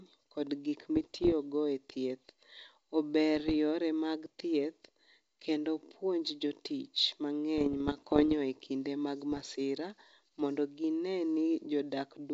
kod gi mitiogo e thieth. Ober yore mag thieth, kendo upuonj jotich mang'eny makonyo e kinde mag masira mondo gineni jodak